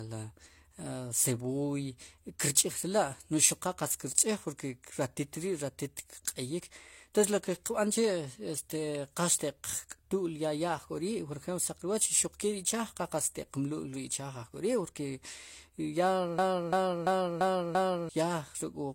la cebooy kir ch'iij re la' xuqal qatz kir ch'iij ratit ri kq'eyik entonces lo ke qb'an chi' qal xtiq k'tu'l yaya okk'orii' por ejemplo saq rwooch xuqke ri ichaaj qa qatz xti'qmlu'l ri ichaaj ojk'ori porke ya jun ya ruk'wu